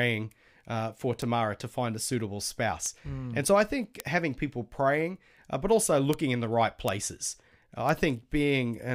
praying uh, for Tamara to find a suitable spouse." Mm. And so I think having people praying, uh, but also looking in the right places. I think being, and